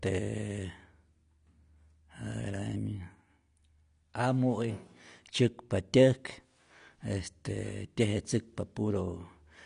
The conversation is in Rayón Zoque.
j amu'i tzyäkpa este tyejetzäkpa puro